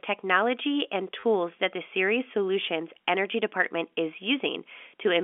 technology and tools that the Ceres Solutions Energy Department is using to